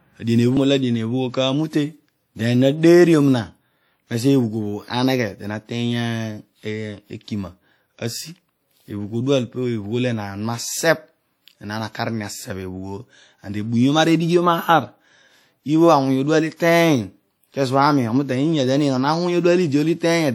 Adian ebhugh, lo adian ebhugh obho kamute, den ina deriom na mezi ebhugh osho aneghe den a teny ekima osi ebhugh odual pe'bhugh olo enaan nase bh, enaan na akar ni asabh ebhagh obho nd elaungom gar ibho awun ediomaar odual iteny ke ezo bha mi, ami uteny inya den in on awuny odual lidiy liteny